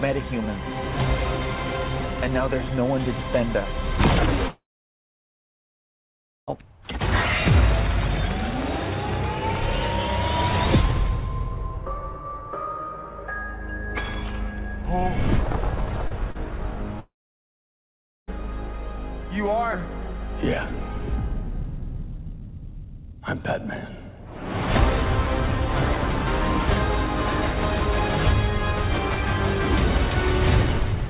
metahumans. And now there's no one to defend us. help? home. You are? Yeah. I'm Batman.